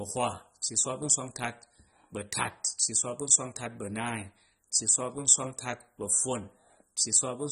a̱hwa, cci swa bu̱ nswak ntat bu̱ a̱tat, cci swa bu̱ nswak ntat bu̱ a̱naai, cci swa bu̱ nswak ntat bu̱ apffon, cci swa bu̱